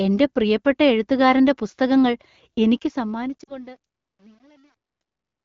എൻ്റെ പ്രിയപ്പെട്ട എഴുത്തുകാരന്‍റെ പുസ്തകങ്ങൾ എനിക്ക് സമ്മാനിച്ചുകൊണ്ട് നിങ്ങൾ എന്നെ അമ്പരപ്പിച്ചു !